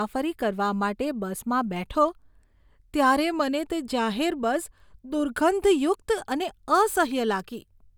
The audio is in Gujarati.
મુસાફરી કરવા માટે બસમાં બેઠો ત્યારે મને તે જાહેર બસ દુર્ગંધયુક્ત અને અસહ્ય લાગી.